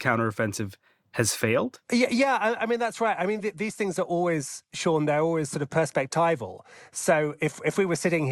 counteroffensive has failed. Yeah, yeah. I, I mean, that's right. I mean, th- these things are always, Sean. They're always sort of perspectival. So if if we were sitting